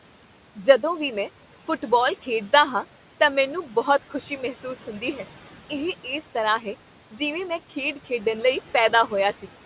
ਜਦੋਂ ਵੀ ਮੈਂ ਫੁੱਟਬਾਲ ਖੇਡਦਾ ਹਾਂ ਤਾਂ ਮੈਨੂੰ ਬਹੁਤ ਖੁਸ਼ੀ ਮਹਿਸੂਸ ਹੁੰਦੀ ਹੈ। ਇਹ ਇਸ ਤਰ੍ਹਾਂ ਹੈ ਜਿਵੇਂ ਮੈਂ ਖੇਡ ਖੇਡਣ ਲਈ ਪੈਦਾ ਹੋਇਆ ਸੀ।